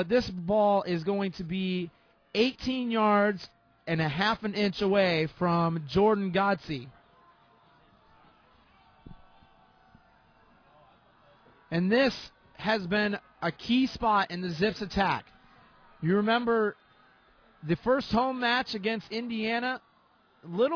this ball is going to be 18 yards and a half an inch away from Jordan Godsey. And this has been a key spot in the Zips attack. You remember the first home match against Indiana, a little